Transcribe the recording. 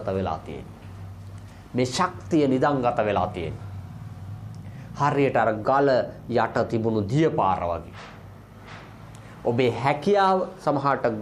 වෙලා තියෙන්නේ. මේ ශක්තිය නිදන්ගත වෙලා තියෙන්නේ. හරියට අර ගල යට තිබුණු දියපාර වගේ. ඔබේ හැකියාව සමහරට